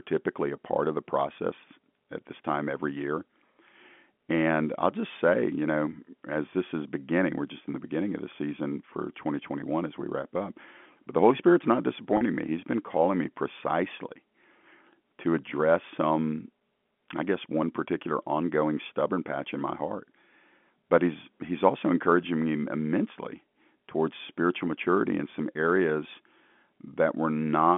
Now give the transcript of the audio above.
typically a part of the process at this time every year. And I'll just say, you know, as this is beginning, we're just in the beginning of the season for 2021 as we wrap up. But the Holy Spirit's not disappointing me. He's been calling me precisely to address some, I guess, one particular ongoing stubborn patch in my heart. But he's he's also encouraging me immensely towards spiritual maturity in some areas that were not